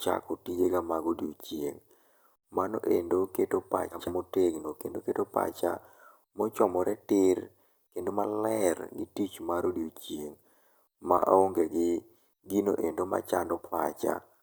achako tijega mag odiechieng'. Mano endo keto pacha motegno, kendo keto pacha mochomore tir kendo maler ni tich mar odiechieng' maonge gi gino endo machando pacha